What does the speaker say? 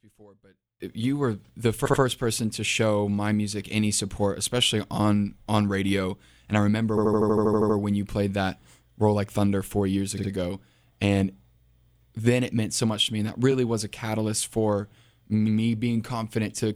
before, but you were the first person to show my music any support, especially on on radio. And I remember when you played that "Roll Like Thunder" four years ago, and then it meant so much to me. And that really was a catalyst for me being confident to